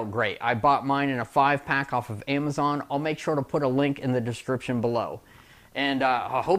out great. I bought mine in a five pack off of Amazon. I'll make sure to put a link in the description below. And uh, I hope